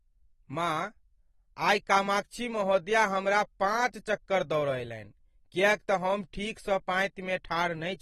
माँ, आइ कामाक्षी महोदया हमरा पाँच चक्कर दौड़ौलनि किएक तँ हम ठीकसँ पाँतिमे ठाढ़ नहि